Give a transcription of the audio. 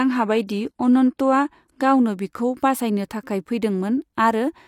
हाबाय दि अनन्तआ गावनो बिखौ बासायनो थाखाय फैदोंमोन आरो